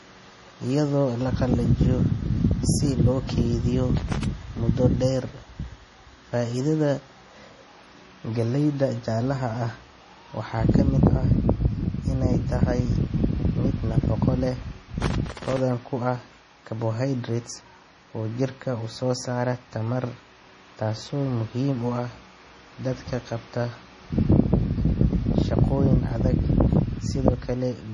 iyado la qalajiyo si lo kediyo mudo dher faidada galleyda jaalaha waxa kamid ah iney tahat mid nafaqo leh hodan ku aah (carbohydrates) o jirka u so saro tamar taso muhim u ah dadka qabta shaqoyin adag